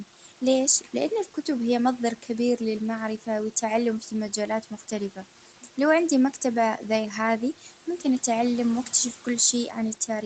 لأنها عالم من المعرفة